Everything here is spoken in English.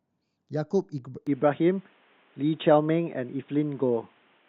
Yaacob Ibrahim Lee Chiaw Meng and Evelyn Goh